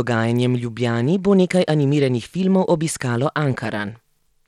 dogajanjem v Ljubljani bo nekaj animiranih filmov obiskalo Ankaran.